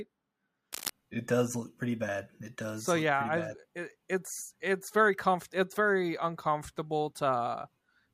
It does look pretty bad. It does. So yeah, it, it's it's very comf- it's very uncomfortable to